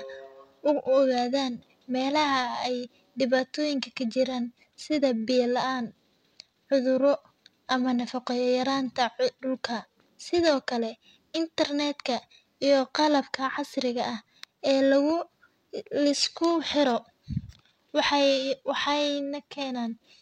u a than meelaha aay dewatoyinka kajiran setha biya laan, cuthuroh amah nafaqayarantabdulka sethokali in tartiib iyo qalabka carsika aah ee lagu liskuxeroh waxay nakeenan